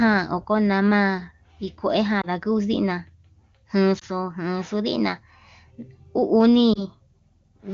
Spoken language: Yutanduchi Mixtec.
ján ko'o nama ndixkueján ndakuu kuina, jenxu jenxu ndina uu uni